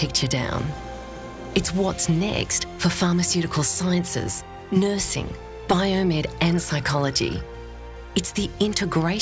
picture down. It's what's next for pharmaceutical sciences, nursing, biomed and psychology it's the integration